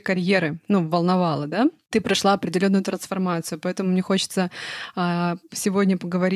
карьеры, ну, волновала, да? Ты прошла определенную трансформацию, поэтому мне хочется а, сегодня поговорить